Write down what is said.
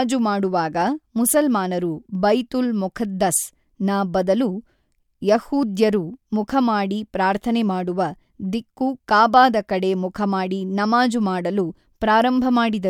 ಮಾಡುವಾಗ ಮುಸಲ್ಮಾನರು ಬೈತುಲ್ ಮೊಖದ್ದಸ್ ನ ಬದಲು ಯಹೂದ್ಯರು ಮುಖಮಾಡಿ ಪ್ರಾರ್ಥನೆ ಮಾಡುವ ದಿಕ್ಕು ಕಾಬಾದ ಕಡೆ ಮುಖಮಾಡಿ ನಮಾಜು ಮಾಡಲು ಪ್ರಾರಂಭ ಮಾಡಿದರು.